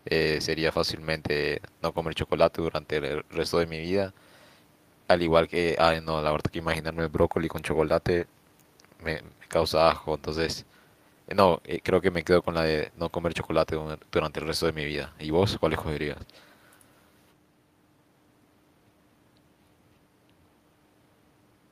eh, sería fácilmente no comer chocolate durante el resto de mi vida. Al igual que, ay no, la verdad que imaginarme el brócoli con chocolate me, me causa asco, entonces, eh, no, eh, creo que me quedo con la de no comer chocolate du- durante el resto de mi vida. ¿Y vos cuál escogerías?